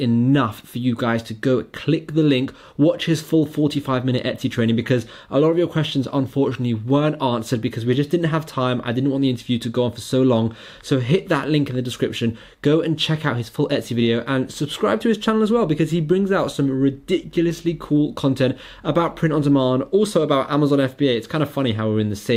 enough for you guys to go click the link, watch his full 45 minute Etsy training because a lot of your questions unfortunately weren't answered because we just didn't have time. I didn't want the interview to go on for so long. So hit that link in the description, go and check out his full Etsy video and subscribe to his channel as well because he brings out some ridiculously cool content about print on demand, also about Amazon FBA. It's kind of funny how we're in the same,